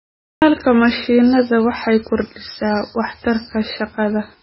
Isticmaalka mashiinada waxay kordhisaa waxtarka shaqada.